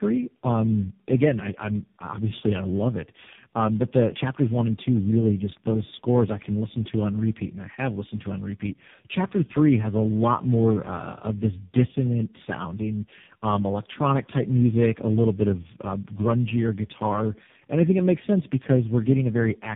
three. Um, again, I, am obviously I love it, um, but the chapters one and two really just those scores I can listen to on repeat, and I have listened to on repeat. Chapter three has a lot more uh, of this dissonant sounding um, electronic type music, a little bit of uh, grungier guitar, and I think it makes sense because we're getting a very